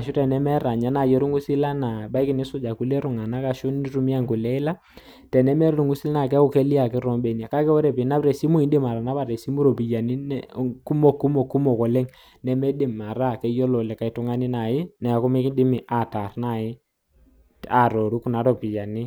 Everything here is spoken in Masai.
ashu tenimieta ninye nai olguesi tanaa abaki nikisuj ilkule tunganak ashu nintumiya nkule ila tenemeeta ilnguesi neaku keilioo ake too imbenia kale ore piinap te esimu indim atanapa te esimu iropiyiani kumok, kumok oleng nemeidim metaa keyiolo likae tungani nai neaku mikindimi ataar nai aar ooru naa kuna iropiyiani